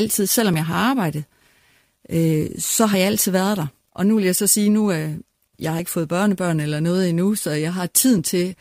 altid, selvom jeg har arbejdet, øh, så har jeg altid været der. Og nu vil jeg så sige, nu øh, jeg har ikke fået børnebørn eller noget endnu, så jeg har tiden til,